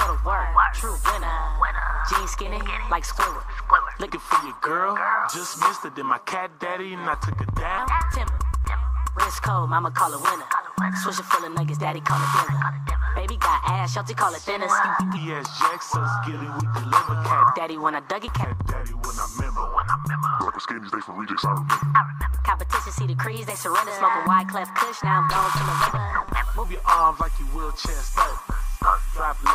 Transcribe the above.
to work. True winner. Jean skinny, like Squirrel. Looking for your girl. Just missed it. Then my cat daddy and I took it down. Timber. Wrist cold, mama call a winner. Swisher full of nuggets, daddy call it dinner. Baby got ass, shorty call it thinners. Yes, Jack Gilly with the liver cat. Daddy when I dug it, cat remember. Like the skinnies, they from rejects, I remember. I remember. Competition, see the crease, they surrender. Smoking wide cleft kush, now I'm gone to November. Move your arms like you will chest out. Drop low,